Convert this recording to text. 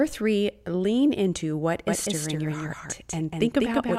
three, lean into what is stirring your heart and think about what